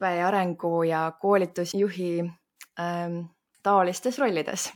ja arengu ja koolitusjuhi ähm, taolistes rollides,